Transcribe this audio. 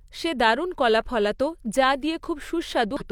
সে দারুণ কলা ফলাত, যা দিয়ে খুব সুস্বাদু যেত।